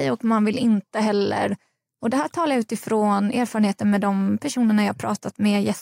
och man vill inte heller... Och Det här talar jag utifrån erfarenheten med de personerna jag pratat med,